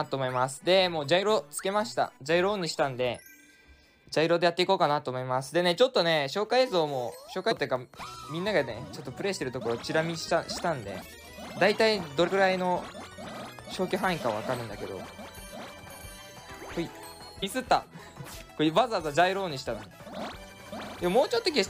と思います。で、もうジャイロつけました。ジャイロオンにしたんで、ジャイロでやっていこうかなと思います。でね、ちょっとね、紹介映像も、紹介っていうか、みんながね、ちょっとプレイしてるところチラ見したしたんで、大体どくらいの消去範囲かわかるんだけど。ほい。ミスった。これわざわざジャイロンにしたの。いや、もうちょっと消し